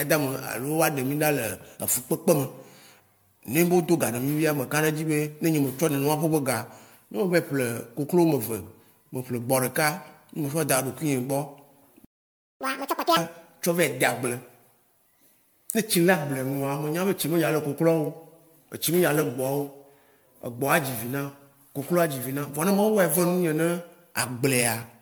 ahɛadame alo wa ɖe mí ɖa le efukpekpe me. Ne o be do ga ɖe nɛ mía me kaɖedzi be ne nye me tsɔ nene ma ƒe be ga ne me vɛ ƒle koklo me ve, me ƒle gbɔ̃ ɖeka ne me ƒe da ɖekui nye gbɔ kpɔa me tsɔ kpɔtɔea tsɔ vɛ da gble, ne etsi le gble me wa, me nya be etsi me dza le kokloa wo, etsi me dza le gbɔ̃ wo. Egbɔ̃a dzivi na, kokloa dzi vi na, vɔa ne mawu be ya venu nye ne agblea,